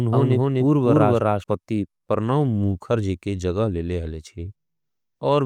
अउन्होने पूर्वराष्टपती परनाव मूखर जी के जगह लेले हले छे और